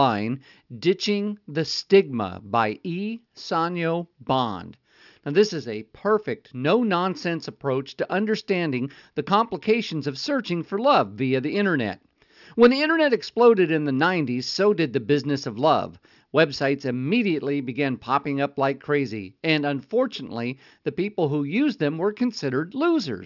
Ditching the Stigma by E. Sanyo Bond. Now, this is a perfect, no nonsense approach to understanding the complications of searching for love via the internet. When the internet exploded in the 90s, so did the business of love. Websites immediately began popping up like crazy, and unfortunately, the people who used them were considered losers.